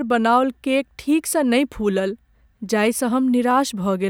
बनाओल केक ठीकसँ नहि फूलल जाहिसँ हम निराश भऽ